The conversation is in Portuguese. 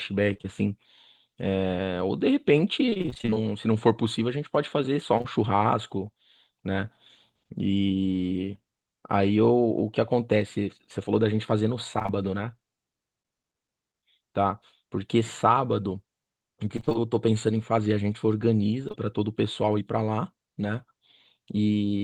flashback, assim. Eh, ou de repente, se não, se não for possível, a gente pode fazer só um churrasco, né? E aí o, o que acontece? Você falou da gente fazer no sábado, né? Tá? Porque sábado. O que que eu tô pensando em fazer? A gente organiza para todo o pessoal ir para lá, né? E